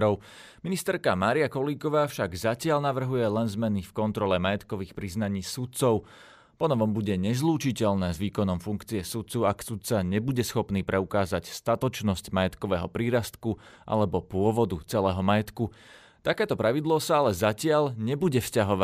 Ministerka Mária Kolíková však zatiaľ navrhuje len zmeny v kontrole majetkových priznaní sudcov. Ponovom bude nezlúčiteľné s výkonom funkcie sudcu, ak sudca nebude schopný preukázať statočnosť majetkového prírastku alebo pôvodu celého majetku. Takéto pravidlo sa ale zatiaľ nebude vzťahovať